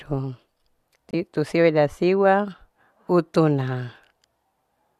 hutusiwaidasiwa. utuna.